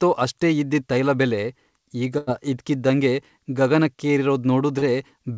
ಅಷ್ಟೇ ಇದ್ದಿದ್ ತೈಲ ಬೆಲೆ ಈಗ ಇದ್ಕಿದ್ದಂಗೆ ಗಗನಕ್ಕೇರಿರೋದ್ ನೋಡುದ್ರೆ